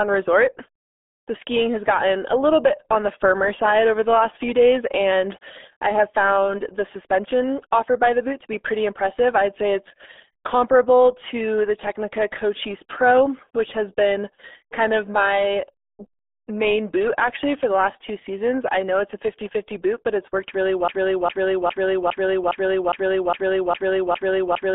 resort. The skiing has gotten a little bit on the firmer side over the last few days, and I have found the suspension offered by the boot to be pretty impressive. I'd say it's comparable to the Tecnica Cochise Pro, which has been kind of my main boot actually for the last two seasons. I know it's a 50 50 boot, but it's worked really well actually